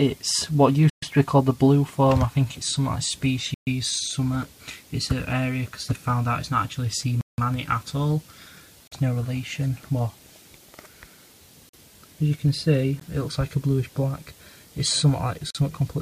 it's what used to be called the blue form. I think it's some like species, some it's an area because they found out it's not actually seemanni at all. It's no relation. Well, as you can see, it looks like a bluish black. It's somewhat like somewhat completely